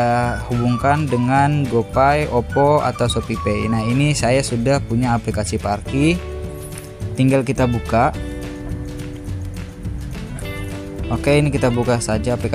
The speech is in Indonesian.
hubungkan dengan GoPay, Oppo atau ShopeePay. Nah, ini saya sudah punya aplikasi Parki. Tinggal kita buka. Oke, ini kita buka saja aplikasi